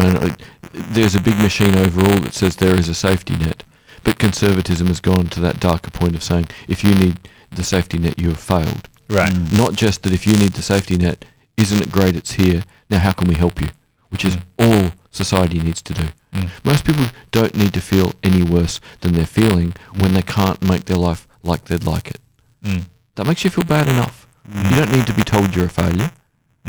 man, there's a big machine overall that says there is a safety net, but conservatism has gone to that darker point of saying if you need the safety net, you have failed. Right. Mm. Not just that if you need the safety net, isn't it great? It's here now. How can we help you? Which is mm. all society needs to do. Mm. Most people don't need to feel any worse than they're feeling mm. when they can't make their life like they'd like it. Mm. That makes you feel bad enough. Mm. You don't need to be told you're a failure.